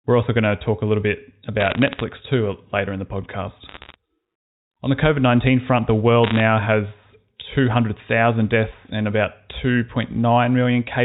We're also going to talk a little bit about Netflix too uh, later in the podcast. On the COVID 19 front, the world now has 200,000 deaths and about 2.9 million